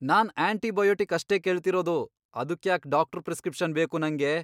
ನಾನ್ antibiotic ಅಷ್ಟೇ ಕೇಳ್ತಿರೋದು! ಅದುಕ್ಯಾಕ್ ಡಾಕ್ಟ್ರು ಪ್ರಿಸ್ಕ್ರಿಪ್ಷನ್ ಬೇಕು ನಂಗೆ?